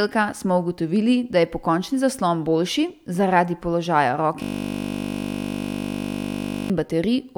izdelka smo ugotovili, da je pokončni zaslon boljši zaradi položaja roke, in baterij